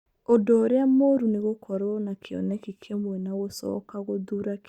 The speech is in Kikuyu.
Ũndũ ũrĩa mũũru nĩ gũkorũo na kĩoneki kĩmwe na gũcoka gũthuura